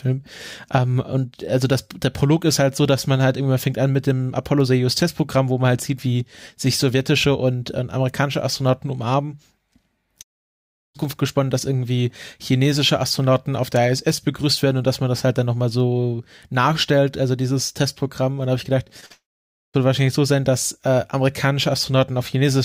film Ähm, und also das, der Prolog ist halt so, dass man halt irgendwann fängt an mit dem Apollo Soyuz Testprogramm, wo man halt sieht, wie sich sowjetische und äh, amerikanische Astronauten umarmen Zukunft gesponnen, dass irgendwie chinesische Astronauten auf der ISS begrüßt werden und dass man das halt dann nochmal so nachstellt, also dieses Testprogramm. Und da habe ich gedacht, wird wahrscheinlich so sein, dass äh, amerikanische Astronauten auf Chinesisch,